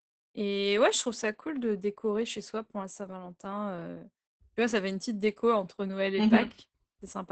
Et ouais, je trouve ça cool de décorer chez soi pour la Saint-Valentin. Euh, tu vois, ça fait une petite déco entre Noël et mmh Pâques. C'est sympa.